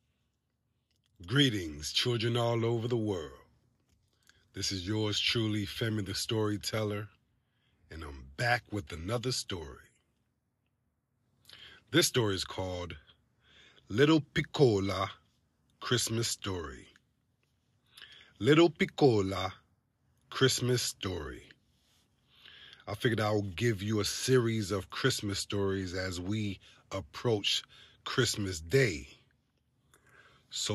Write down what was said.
Greetings, children all over the world. This is yours truly, Femi the Storyteller, and I'm back with another story. This story is called Little Piccola Christmas Story. Little Piccola Christmas Story. I figured I would give you a series of Christmas stories as we approach Christmas Day so